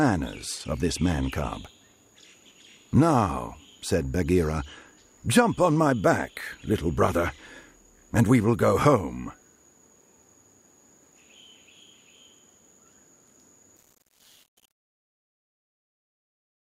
manners of this man cub. Now, said Bagheera, Jump on my back, little brother, and we will go home.